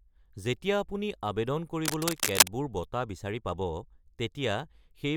যেতিয়া আপুনি আবেদন কৰিবলৈ কেতবোৰ বঁটা বিচাৰি পাব, তেতিয়া